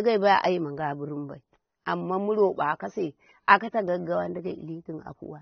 Ndagei baya ayema Nga birinbai, amman muroƃakase akata gagawa Ndagei iletum afuwa,